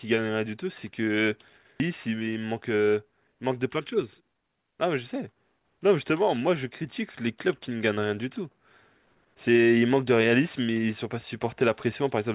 qui gagnent rien du tout, c'est que réalisme, il, il manque, euh, il manque de plein de choses. Ah, mais je sais. Non, justement, moi je critique les clubs qui ne gagnent rien du tout. C'est, ils manquent de réalisme, ils sont pas supporter la pression, par exemple,